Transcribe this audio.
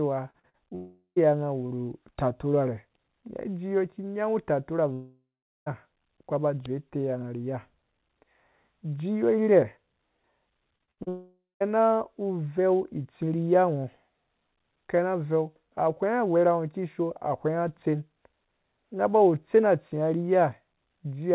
cewa taiya ngha wuru tatorho ha re nya jui yɔɔ ki nyanghi tatorhoha kũ ba dzewe ru taiya ngha ri ya ijui yɔɔ rhire kasa uveu tsi ru yangho ken na aveu a ghwengha werha ngho kisho a ghwengha tsen ngha bawu tser atsiya ri ya ijui